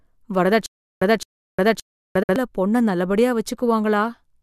வரதட்சண இடத்துல பொண்ண நல்லபடியா வச்சிக்குவாங்களா?